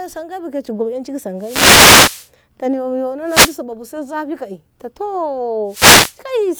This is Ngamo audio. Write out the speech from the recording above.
sange buke shi gom ƙanshi ki sangai mi baya ta yono an suɓabu sai zafi ka'i ta toh kai